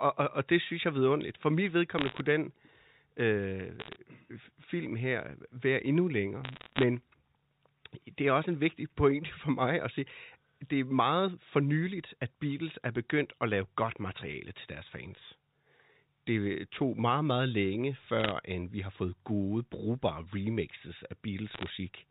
og, og, og det synes jeg er vidunderligt. For mit vedkommende kunne den øh, film her være endnu længere. Men det er også en vigtig pointe for mig at sige, det er meget fornyeligt, at Beatles er begyndt at lave godt materiale til deres fans. Det tog meget, meget længe, før end vi har fået gode, brugbare remixes af Beatles musik.